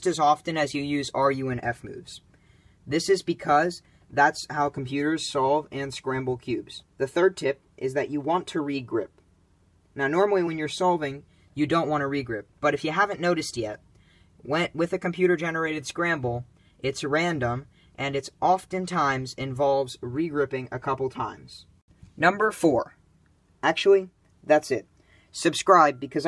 as often as you use RU and F moves. This is because that's how computers solve and scramble cubes. The third tip is that you want to regrip. Now, normally when you're solving, you don't want to regrip, but if you haven't noticed yet, when, with a computer-generated scramble, it's random, and it's oftentimes involves regripping a couple times. Number four. Actually, that's it. Subscribe, because